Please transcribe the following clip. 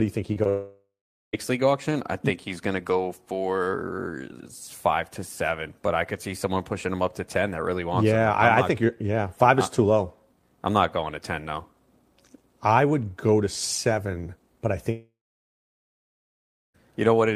do you think he goes mixed league auction, I think he's going to go for five to seven, but I could see someone pushing him up to ten that really wants. Yeah, him. I, not, I, think you're. Yeah, five is too low. I'm not going to ten. No. I would go to seven, but I think You know what it